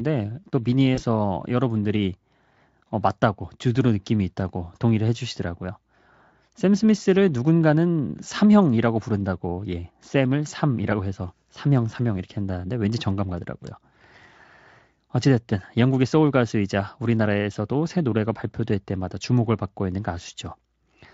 했는데 또 미니에서 여러분들이 어, 맞다고 주드로 느낌이 있다고 동의를 해주시더라고요. 샘 스미스를 누군가는 삼형이라고 부른다고 예 샘을 삼이라고 해서 삼형 삼형 이렇게 한다는데 왠지 정감 가더라고요. 어찌됐든 영국의 소울 가수이자 우리나라에서도 새 노래가 발표될 때마다 주목을 받고 있는 가수죠.